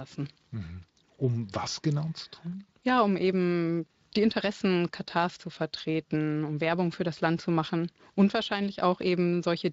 lassen. Mhm. Um was genau zu tun? Ja, um eben die Interessen Katars zu vertreten, um Werbung für das Land zu machen und wahrscheinlich auch eben solche